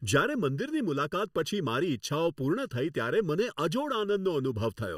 જ્યારે મંદિરની મુલાકાત પછી મારી ઇચ્છાઓ પૂર્ણ થઈ ત્યારે મને અજોડ આનંદનો અનુભવ થયો.